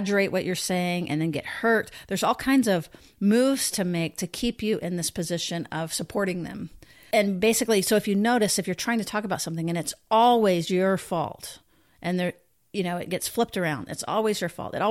what you're saying and then get hurt. There's all kinds of moves to make to keep you in this position of supporting them. And basically, so if you notice, if you're trying to talk about something and it's always your fault, and there you know, it gets flipped around. It's always your fault. It